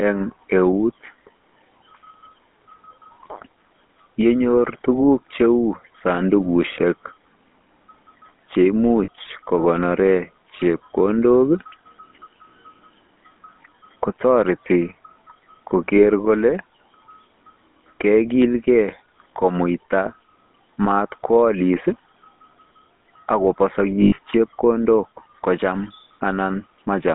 en euut, yenyor tukuk cheuu sondukushek cheimuch kokonoren chepkondok kotoreti koker kolee kokilke komuita matko olis ak kobosokis chepkondok kocham anan macham.